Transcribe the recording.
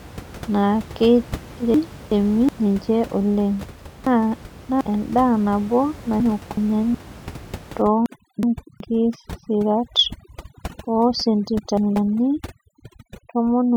nakeiremi ninche oleng enaa endaa naboo nanyanyuk too nkirishat oo sentimitani tomoni